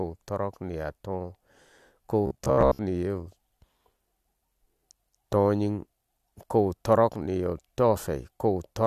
kuko atɔɔrk niyotɔɔ ukou-utɔɔrɔɔk-niyo tonyiŋ ukou-utrɔɔk miyo taar ikou-utɔɔrɔk-niyonaa ukou